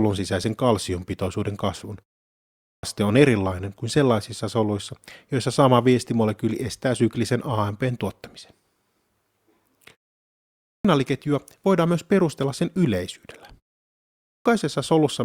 solun sisäisen kalsiumpitoisuuden kasvun, vaste on erilainen kuin sellaisissa soluissa, joissa sama viestimolekyyli estää syklisen AMPn tuottamisen. Signaaliketjua voidaan myös perustella sen yleisyydellä. Jokaisessa solussamme